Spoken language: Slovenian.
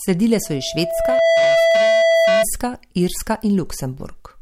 Sledile so ji Švedska, Avstrija, Finska, Irska in Luksemburg.